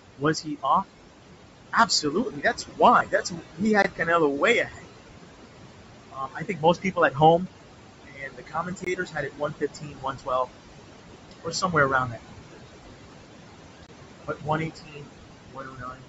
Was he off? Absolutely. That's why. That's he had Canelo way ahead. Um, I think most people at home and the commentators had it 115, 112, or somewhere around that neighborhood. But 118, 109